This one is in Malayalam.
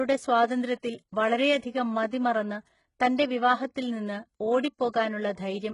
സ്വാതന്ത്ര്യത്തിൽ വളരെയധികം മതിമറന്ന് തന്റെ വിവാഹത്തിൽ നിന്ന് ഓടിപ്പോകാനുള്ള ധൈര്യം